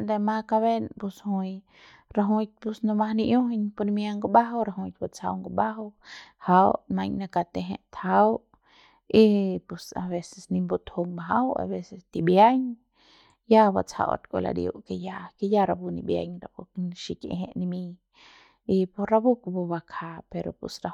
dema kabet pus jui rajuik pus nomas ni'ijuiñ pu nimia ngumbajau rajuik batsjau ngumbajau jaut maiñ ne katejet jau y pus aveces ni batjung majau aveces tipbiaiñ ya batsjaut kua ladiu ke ya ke ya rapu xikijit nimiñ y pu rapu pu bakja per pus